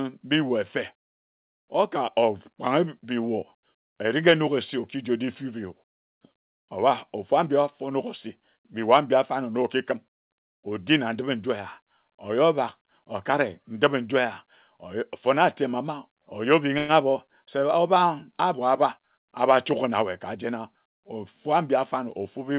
wud mbi efe oka of kpage mbi wor erigi enok esi okiji ojifi mviyu owa ofambi ofu onongo osi norambi adarnor-nor-okikim odi na ndipe-nju eya oyobab okare ndipe-nju eya onw fone atem ama oyorbingha abor se waga obann abor abar abachoge na wae kajene ofu abi afarnor ofubi